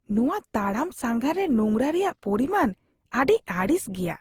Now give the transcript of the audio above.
ᱱᱚᱶᱟ ᱛᱟᱲᱟᱢ ᱥᱟᱸᱜᱷᱟᱨ ᱨᱮ ᱱᱳᱝᱨᱟ ᱨᱮᱭᱟᱜ ᱯᱚᱨᱤᱢᱟᱱ ᱟᱹᱰᱤ ᱟᱹᱲᱤᱥ ᱜᱮᱭᱟ ᱾